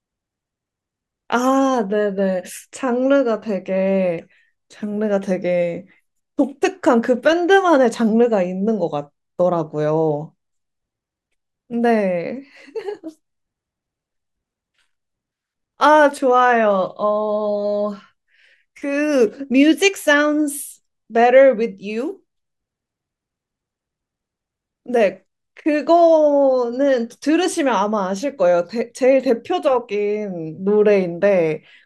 아, 네네. 장르가 되게 장르가 되게 독특한 그 밴드만의 장르가 있는 것 같더라고요. 네. 아, 좋아요. 어, 그 Music Sounds Better With You? 네, 그거는 들으시면 아마 아실 거예요. 대- 제일 대표적인 노래인데